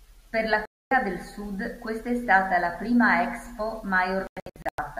Per la Corea del Sud questa è stata la prima Expo mai organizzata.